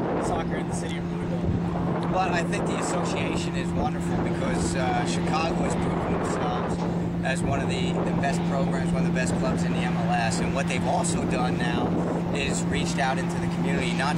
soccer in the city of Louisville. Well, I think the association is wonderful because uh, Chicago has proven themselves as one of the, the best programs, one of the best clubs in the MLS. And what they've also done now is reached out into the community, not